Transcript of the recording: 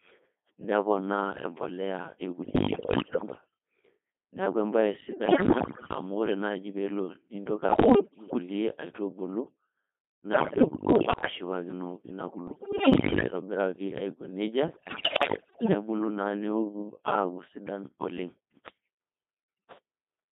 neponaa embolea eweji olchampa. Neeku embae sidai ena amu ore naaji pee elo nintoki aun nkulie aitubulu ,naa kepuo ashipakino ina kulupuoni naitobiruaki aiko najeia nebulu naa aaku sidan oleng.